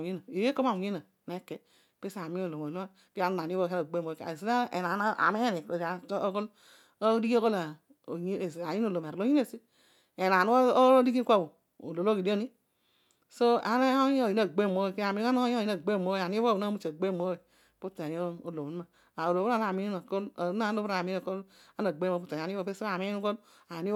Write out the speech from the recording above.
neeko mawunyo neki. Enaan aneghe ni kodi ato aghol izal ani nōlōm erol to yiin esi. Enaan ōbho adighi kua bho olologhi dio m. So ana oiny oiy bho nagbebh mōoy ana aniobhoobh obho nagbebh mōoy pu teiy olo m onuma. Ana olobhir oiny na miin akol ana nagbebh moōy pu teiy ani olonuma. Aniobhobh